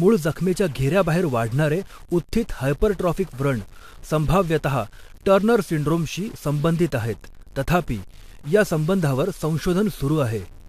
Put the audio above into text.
मूळ जखमेच्या घेऱ्याबाहेर वाढणारे उत्थित हायपरट्रॉफिक व्रण, संभाव्यतः टर्नर सिंड्रोम शी संबंधित आहेत, तथापि, या संबंधावर संशोधन सुरू आहे.